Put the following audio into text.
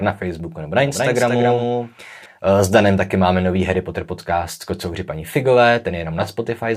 na Facebooku nebo na Instagramu. E, s Danem taky máme nový Harry Potter podcast Kocouři paní Figové, ten je jenom na Spotify